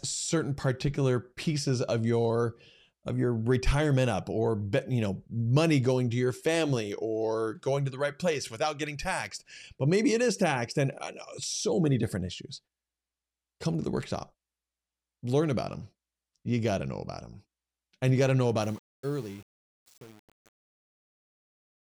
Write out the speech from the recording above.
certain particular pieces of your of your retirement up or you know money going to your family or going to the right place without getting taxed but maybe it is taxed and uh, so many different issues come to the workshop learn about them you got to know about them and you got to know about them early so you can set yourself up for when you